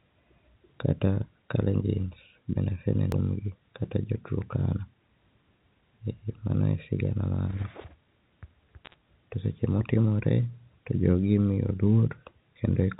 kata Kalenjins bende aseneno kuom gi kata jo Turkana. Mano e sigana ma an go to seche motimore to jogi imiyo luor kendo